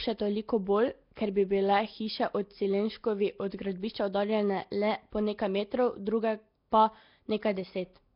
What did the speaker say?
še toliko bolj, ker bi bile hiše ob Cilenškovi od gradbišča oddaljene le po nekaj metrov, druge pa nekaj deset.